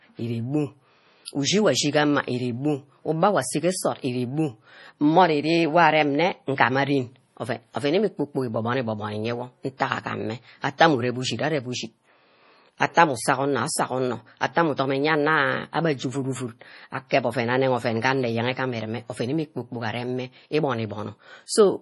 ire bu, ushi weh ashi ke ama ire bu, ugha wor aseh ke nsort ire bu, mmeh ori-ri wor nne agama ren, ouen enwe kpor- kpork ibof- borno iye-wor, ntack agam meh, atteh ame urep ushid arep ushid atteh ameh useg onor aseg onor, atteh ameh udom eyeanaha abeh aje ouura-ovid akee nge anor eyen agana arumeh, ouen enwe kpor- kpork aremeh ibonor-ibonor so